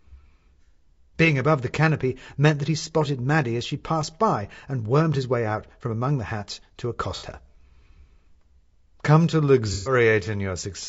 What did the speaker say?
Being above the canopy meant that he spotted Maddie as she passed by, and wormed his way out from among the hats to accost her. Come to luxuriate in your success,